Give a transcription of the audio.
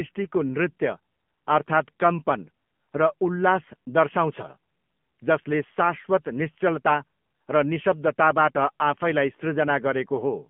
सृष्टिको नृत्य अर्थात् कम्पन र उल्लास दर्शाउँछ जसले शाश्वत निश्चलता र निःशब्दताबाट आफैँलाई सृजना गरेको हो।